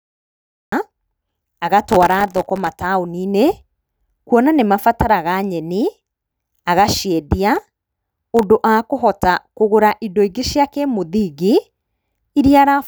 agatwara thoko mataũni-inĩ, kuona nĩ mabataraga nyeni, agaciendia ũndũ akũhota kũgũra indo ingĩ cia kĩmũthingi iria